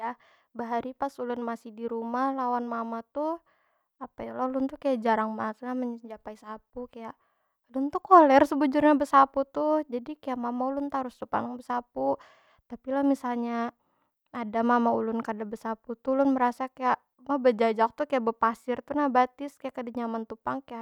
Bahari pas ulun masih di rumah lawan mama tuh, apa yo lah? Ulun tu kaya jarang banar tu nah menjapai sapu. Kaya, ulun tu koler sebujurnya besapu tuh. Jadi kaya, mama ulun tarus tu pang besapu. tapi lo misalnya ada mama ulun kada besapu tu, ulun merasa kaya, ma bejajak tu kaya bepasir tu nah batis. Kaya kada nyaman tu pang. Kaya,